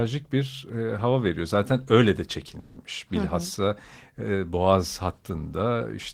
bir e, hava veriyor. Zaten öyle de çekilmiş. Bilhassa e, Boğaz hattında işte